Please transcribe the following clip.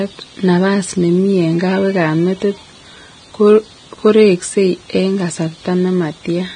napas nemi en kawek ab metit koreksei en kasarta nematian